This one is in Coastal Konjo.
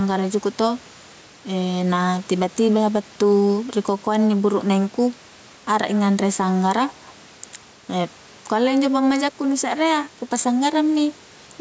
sanggara juku' to na tiba-tiba battu ri kokoa inni burukneng ku arak i nganre sanggara ku alle injo pammaja ku nu se'rea ku passanggarrang mi